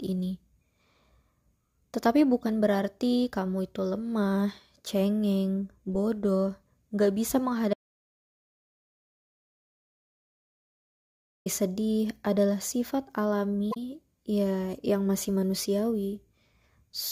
ini. Tetapi bukan berarti kamu itu lemah, cengeng, bodoh, gak bisa menghadapi sedih adalah sifat alami ya yang masih manusiawi.